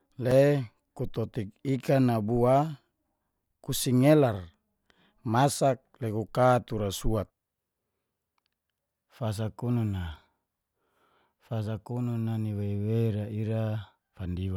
le kutotik ikan a bua kusingelar masak le kuka tura suat. Fasa kunun a ni weiwei ra ira fandiwa,